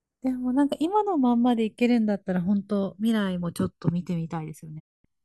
でもなんか今のまんまでいけるんだったら本当未来もちょっと見てみたいですよ